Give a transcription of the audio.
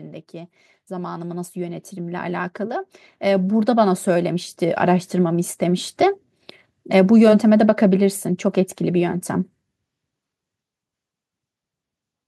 yerindeki zamanımı nasıl yönetirimle alakalı. E, burada bana söylemişti, araştırmamı istemişti. E, bu yönteme de bakabilirsin. Çok etkili bir yöntem.